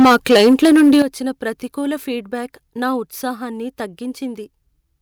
మా క్లయింట్ల నుండి వచ్చిన ప్రతికూల ఫీడ్ బ్యాక్ నా ఉత్సాహాన్ని తగ్గించింది.